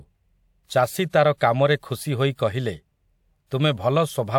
ଚାଷୀ ତା'ର କାମରେ ଖୁସିହୋଇ କହିଲେ, ତୁମେ ଭଲ ସ୍ୱଭାବର